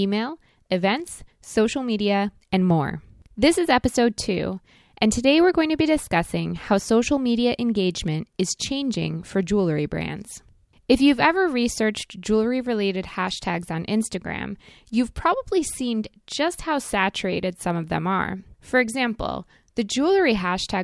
email, events, social media, and more. This is episode two, and today we're going to be discussing how social media engagement is changing for jewelry brands. If you've ever researched jewelry related hashtags on Instagram, you've probably seen just how saturated some of them are. For example, the jewelry hashtag